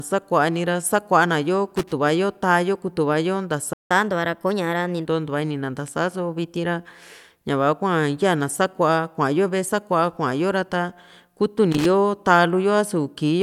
sakua ni´ra sakuayo na yo kutu va´yo ta´a yo kutuva yo ntasantua ra ko´ña ra ni ntontua ini na ntasa so viti ra ña va´a hua yana sakua kua yo ve´e sakua kuayo ra ta kutuni yo ta´alu yo a´su kii